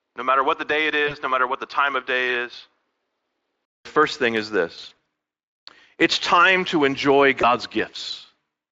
No matter what the day it is, no matter what the time of day is, and the first thing is this it's time to enjoy God's gifts.